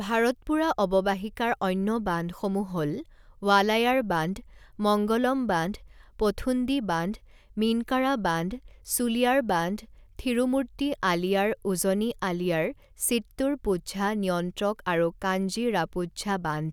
ভাৰতপুড়া অৱবাহিকাৰ অন্য বান্ধসমূহ হ'ল ৱালায়াৰ বান্ধ মংগলম বান্ধ পোথুণ্ডি বান্ধ মীনকাৰা বান্ধ চুলিয়াৰ বান্ধ থিৰুমূৰ্তি আলিয়াৰ উজনি আলিয়াৰ চিত্তুৰপুঝা নিয়ন্ত্ৰক আৰু কাঞ্জিৰাপুঝা বান্ধ।